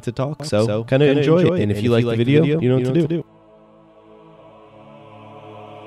to talk. So kind of enjoy it. And if you like the video, you know what to do.